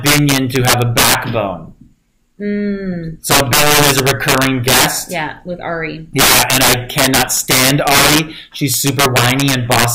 Binion to have a backbone. Mm. So Binion is a recurring guest. Yeah, with Ari. Yeah, and I cannot stand Ari. She's super whiny and bosses